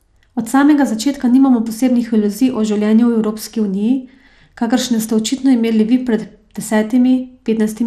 Od samega začetka nimamo posebnih iluzij o življenju v Evropski uniji, kakršne ste očitno imeli vi pred desetimi, petnajstimi